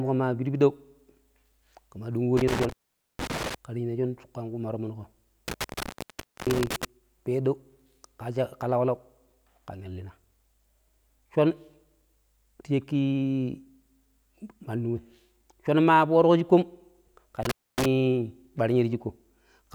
ƙo maa pirpiɗou, ke maa ɗung ƙuƙo ƙera shiina shon ƙen ƙuma tomonƙo. peedou kacha ka laulau ƙen illina. Shon ta shaƙƙi manni wei shon maa fooruƙo shikkom ƙera ƙan ɓarinye ti shikko. Ke